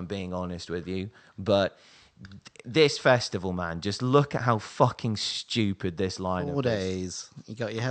being honest with you. But this festival, man, just look at how fucking stupid this lineup Four days. Is. You got your